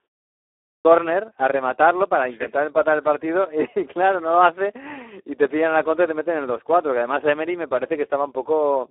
córner a rematarlo para intentar empatar el partido y claro, no lo hace y te piden a la contra y te meten el 2-4, que además Emery me parece que estaba un poco,